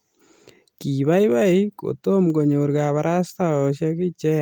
kibaibai kotomo konyor kabarastaosiek che